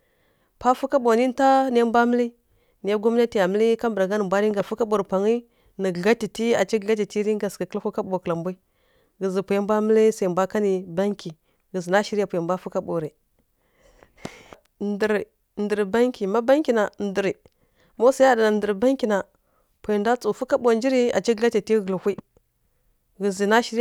pwa fǝ kaɓo ninta nai mbwa mǝlǝ nai gwamnatiya mǝlǝ kambǝragha nǝ mbwa rǝ ka fǝ kaɓo rǝ pwangǝ nai gǝdlyatiti aci gǝdlyatiti rǝn ka sǝghǝ kǝlǝ hwi kaɓo kǝla mbwi. Ghǝzǝ pwai mbwa mǝlǝ swai mbwa kanǝ bankyi. Ghǝzǝ na shirǝ ya pwai mbwa fǝ kaɓo rǝ. Ndǝrǝ ndǝrǝ bankyi, má bankyi na, ndǝrǝ ma swai ya ndǝrǝ bankyi na, pwai ndwa tsǝw fǝ kaɓo nji rǝ, aci gǝdlyatiti ghǝlǝhwi. Ghǝzǝ na shirǝ